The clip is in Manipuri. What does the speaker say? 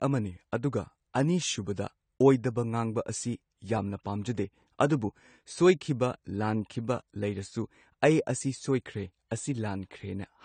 ꯑꯃꯅꯦ ꯑꯗꯨꯒ ꯑꯅꯤꯁꯨꯕꯗ ꯑꯣꯏꯗꯕ ꯉꯥꯡꯕ ꯑꯁꯤ ꯌꯥꯝꯅ ꯄꯥꯝꯖꯗꯦ ꯑꯗꯨꯕꯨ ꯁꯣꯏꯈꯤꯕ ꯂꯥꯟꯈꯤꯕ ꯂꯩꯔꯁꯨ ꯑꯩ ꯁꯤ ꯁꯣꯏꯈ꯭ꯔꯦ ꯑꯁꯤ ꯂꯥꯟꯈ꯭ꯔꯦꯅ